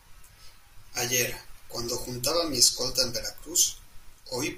ayer, cuando juntaba mi escolta en Veracruz , oí